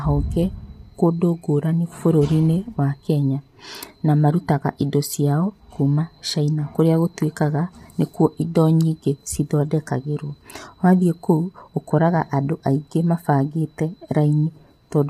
mahonge kũndũ ngũrani bũrũri-inĩwa Kenya. Na marutaga indo ciao kuma Caina kũrĩa gũtuĩkaga nĩkuo indo nyingĩ cithondekagĩrwo. Wathiĩ kũu ũkoraga andũ aingĩ mabangĩte raini tondũ